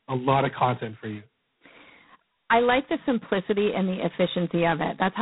a lot of content for you. I like the simplicity and the efficiency of it. That's